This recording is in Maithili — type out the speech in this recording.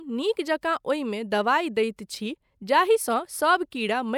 नीक जकाँ ओहिमे दबाई दैत छी जाहिसँ सब कीड़ा